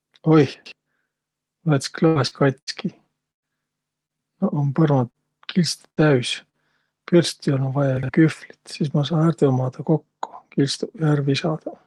Oih! Läts' klaas katski! Noq um põrmand kilstõ täüs. Pürsti olnuq vaia ja kühvlit. Sis ma saa ära tõmmadaq kokko kilstuq ja ärq visadaq.